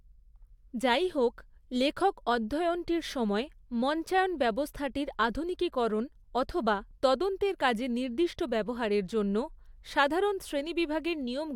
যাইহোক, লেখক অধ্যয়নটির সময় মঞ্চায়ন ব্যবস্থাটির আধুনিকীকরণ অথবা তদন্তের কাজে নির্দিষ্ট ব্যবহারের জন্য সাধারণ শ্রেণীবিভাগের নিয়মগুলি